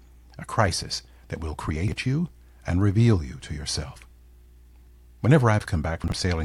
a crisis that will create you and reveal you to yourself. Whenever I've come back from sailing